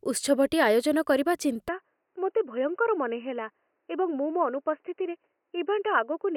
ଉତ୍ସବଟି ଆୟୋଜନ କରିବା ଚିନ୍ତା ମୋତେ ଭୟଙ୍କର ମନେହେଲା, ଏବଂ ମୁଁ ମୋ ଅନୁପସ୍ଥିତିରେ ଇଭେଣ୍ଟ ଆଗକୁ